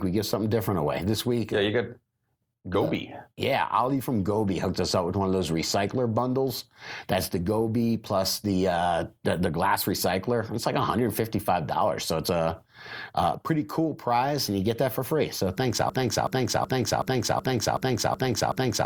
we give something different away. This week, yeah, you got uh, Gobi. Uh, yeah, Ali from Gobi hooked us up with one of those recycler bundles. That's the Gobi plus the uh, the, the, glass recycler. It's like $155. So it's a, a, pretty cool prize, and you get that for free. So thanks, Ali.